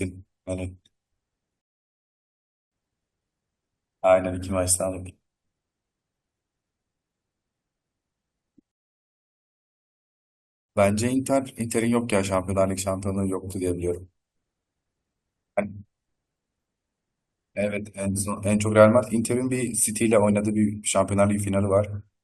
için. Hani aynen iki maçtan aldık. Bence Inter, Inter'in yok ya Şampiyonlar Ligi şampiyonluğu yoktu diye biliyorum. Hani, evet en, son, en çok Real Madrid, Inter'in bir City ile oynadığı bir Şampiyonlar Ligi finali var.